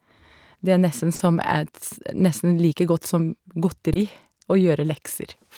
Det er nesten som et nesten like godt som godteri, å gjøre lekser,